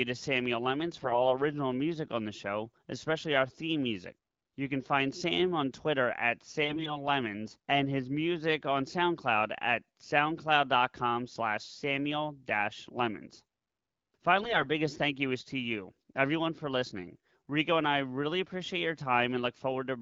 to Samuel Lemons for all original music on the show, especially our theme music. You can find Sam on Twitter at Samuel Lemons and his music on SoundCloud at soundcloud.com slash samuel-lemons. Finally, our biggest thank you is to you, everyone for listening. Rico and I really appreciate your time and look forward to